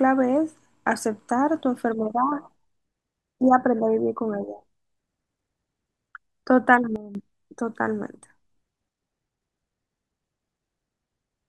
clave es aceptar tu enfermedad y aprender a vivir con ella. Totalmente, totalmente.